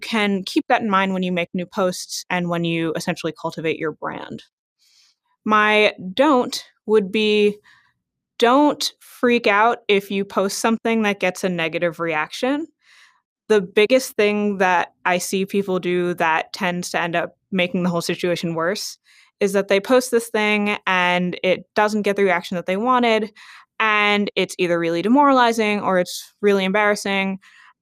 can keep that in mind when you make new posts and when you essentially cultivate your brand. My don't would be don't freak out if you post something that gets a negative reaction the biggest thing that I see people do that tends to end up making the whole situation worse is that they post this thing and it doesn't get the reaction that they wanted, and it's either really demoralizing or it's really embarrassing.